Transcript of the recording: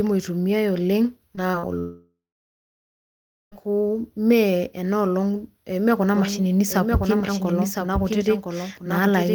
oitumiae oleng. naa oloshi mme ena olong'; ime kuna mashinini sapukin enkolong' kuna kutiti naalaki,